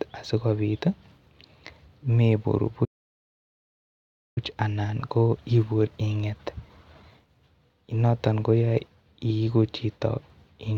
asikobit mebur Buch Alan KO ibur inget noton koyoe ibur igu Chito